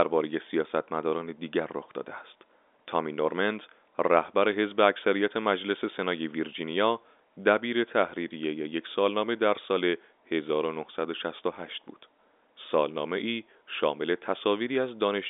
درباره سیاستمداران دیگر رخ داده است. تامی نورمند، رهبر حزب اکثریت مجلس سنای ویرجینیا، دبیر تحریریه یک سالنامه در سال 1968 بود. سالنامه ای شامل تصاویری از